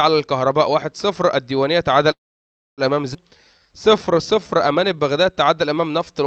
على الكهرباء 1-0 الديوانية تعادل أمام 0-0 أمان بغداد تعادل أمام نفط